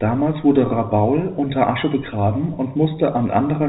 Damals wurde Rabaul unter Asche begraben und musste an anderer